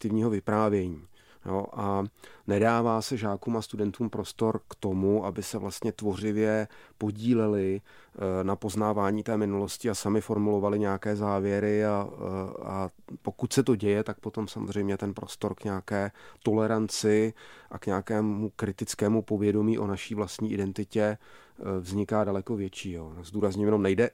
vyprávění. Jo, a nedává se žákům a studentům prostor k tomu, aby se vlastně tvořivě podíleli eh, na poznávání té minulosti a sami formulovali nějaké závěry a, eh, a pokud se to děje, tak potom samozřejmě ten prostor k nějaké toleranci a k nějakému kritickému povědomí o naší vlastní identitě eh, vzniká daleko větší. Jo. Zdůrazním jenom, nejde,